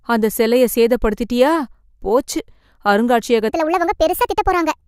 அந்த சிலைய சேதப்படுத்திட்டயா, போச்சு அருங்காட்சியகத்துல உள்ளவங்க பெரிசா திட்டப் போறாங்க.